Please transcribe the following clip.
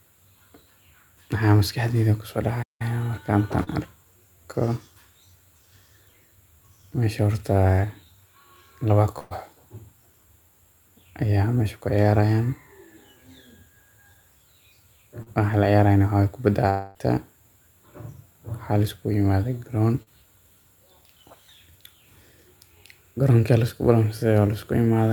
Maxa masqaxdeyda kusodacaya marka arkoh mesha horta lawa koob Aya mesha kuciyaraya waxa laciyarahayo waxawaye kubada cagta waxa lisku imathay karoon koronka lisku imathay